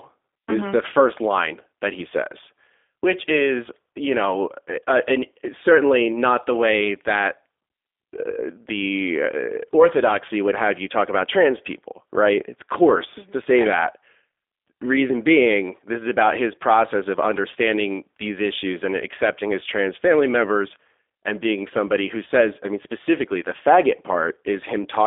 is mm-hmm. the first line that he says, which is you know, uh, and certainly not the way that the uh, orthodoxy would have you talk about trans people, right? It's coarse mm-hmm. to say that. Reason being, this is about his process of understanding these issues and accepting his trans family members and being somebody who says, I mean, specifically, the faggot part is him talking